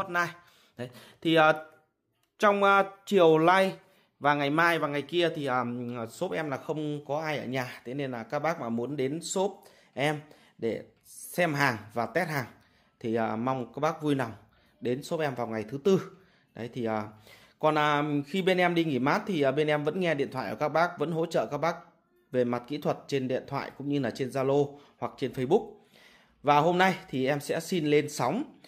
hotline. Đấy. Thì à, trong à, chiều nay và ngày mai và ngày kia thì à, shop em là không có ai ở nhà. Thế nên là các bác mà muốn đến shop em để xem hàng và test hàng thì à, mong các bác vui lòng đến shop em vào ngày thứ tư đấy thì à, còn à, khi bên em đi nghỉ mát thì à, bên em vẫn nghe điện thoại của các bác vẫn hỗ trợ các bác về mặt kỹ thuật trên điện thoại cũng như là trên Zalo hoặc trên Facebook và hôm nay thì em sẽ xin lên sóng